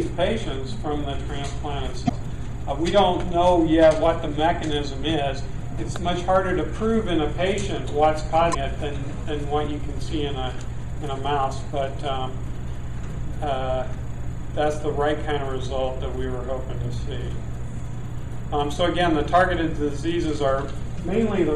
patients from the transplanted cells. Uh, we don't know yet what the mechanism is. It's much harder to prove in a patient what's causing it than, than what you can see in a, in a mouse, but um, uh, that's the right kind of result that we were hoping to see. Um, so again, the targeted diseases are mainly the